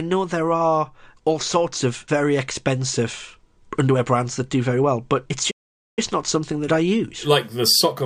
know there are all sorts of very expensive underwear brands that do very well, but it's just not something that I use. Like the sock